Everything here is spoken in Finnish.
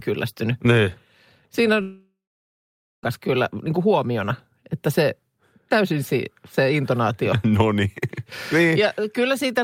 kyllästynyt. Niin. Siinä on, nerokas kyllä niin kuin huomiona, että se täysin si, se intonaatio. no niin. niin. Ja kyllä siitä